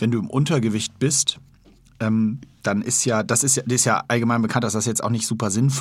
wenn du im Untergewicht bist, ähm, dann ist ja, das ist ja, das ist ja allgemein bekannt, dass das jetzt auch nicht super sinnvoll